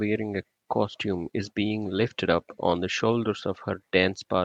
wearing a costume is being lifted up on the shoulders of her dance